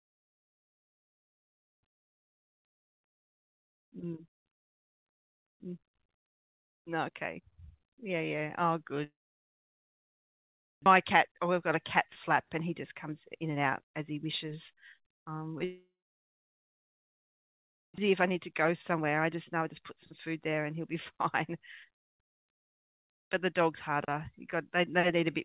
Mm, mm. No, okay. Yeah, yeah. Oh, good. my cat, oh, I've got a cat flap, and he just comes in and out as he wishes, um, which easy if I need to go somewhere. I just know I just put some food there and he'll be fine. But the dog's harder. You got they they need a bit